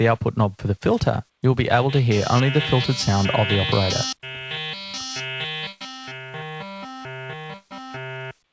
the output knob for the filter, you'll be able to hear only the filtered sound of the operator.